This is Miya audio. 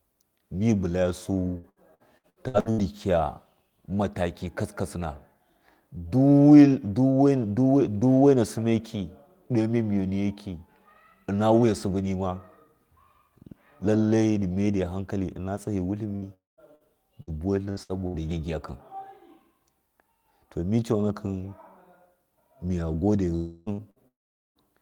mi bulayasu ta tlu ndɨga mataki katsikatsina du, du duwaina sɨnmaki ɗo mɚmɚni in wuya sibi nima lailai ndɨ maidai hankali ina tsahɨ wutlimi dɨbuwal tlin adama gyagyakɨ to mi coonakɨ miya gode